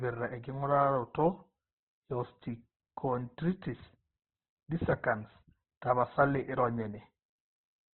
oipirta enking'uraroto eosteochondritis dissecans, tapasali ironya ene.